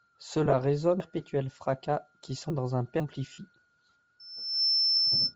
Cela résonne dans un perpétuel fracas qui s’amplifie.